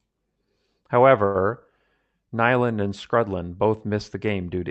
However, Nilan and Skrudland both missed the game due to